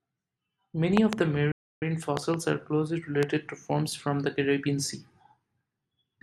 Many of the marine fossils are closely related to forms from the Caribbean Sea.